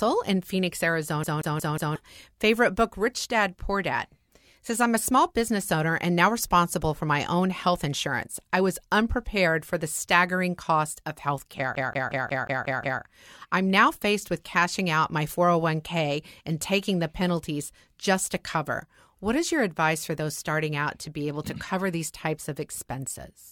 in Phoenix, Arizona. Favorite book, Rich Dad, Poor Dad? says I'm a small business owner and now responsible for my own health insurance. I was unprepared for the staggering cost of health care. I'm now faced with cashing out my 401k and taking the penalties just to cover. What is your advice for those starting out to be able to mm. cover these types of expenses?